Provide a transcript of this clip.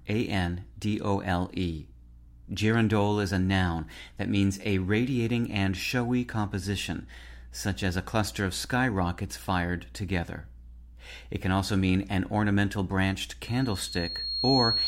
A N D O L E. Girandole is a noun that means a radiating and showy composition, such as a cluster of skyrockets fired together. It can also mean an ornamental branched candlestick or